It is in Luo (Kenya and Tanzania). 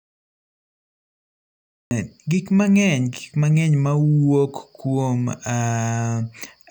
pien gik mang'eny. Gik mang'eny mawuok kuom